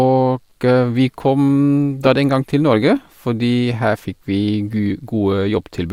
Og vi kom da den gang til Norge fordi her fikk vi gu gode jobbtilbud.